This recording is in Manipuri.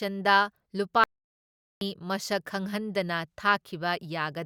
ꯂꯨꯄꯥ ꯑꯅꯤ ꯃꯁꯛ ꯈꯪꯍꯟꯗꯅ ꯊꯥꯈꯤꯕ ꯌꯥꯒꯗ꯭ꯔꯥ?